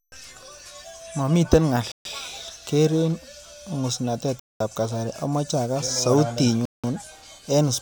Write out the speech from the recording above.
Mamiten ngaal keer eng ngusnatetab kasari amache agaas sautinyu eng